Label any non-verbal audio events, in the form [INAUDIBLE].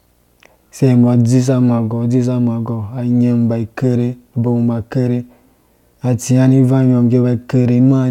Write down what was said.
sei mɔ mbɔ dzisam agɔu dzisam agɔu [UNINTELLIGIBLE] ba kere abokum ba kerhe kaba tsĩa nĩ vang yɔ mĩ kĩ mbai kerhe imãã